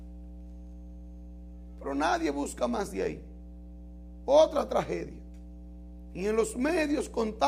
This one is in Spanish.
Pero nadie busca más de ahí. Otra tragedia. Y en los medios contando